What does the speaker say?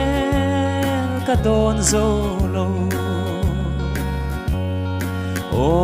ka don zo lo o